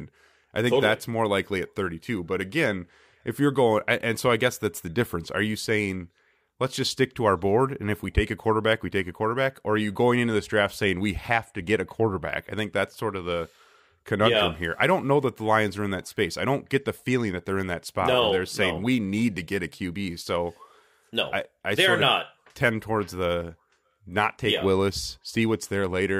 I think totally. that's more likely at 32. But again, if you're going and so I guess that's the difference. Are you saying let's just stick to our board and if we take a quarterback, we take a quarterback or are you going into this draft saying we have to get a quarterback? I think that's sort of the conundrum yeah. here. I don't know that the Lions are in that space. I don't get the feeling that they're in that spot no, they're saying no. we need to get a QB. So no, I, I they're not. Tend towards the not take yeah. Willis. See what's there later.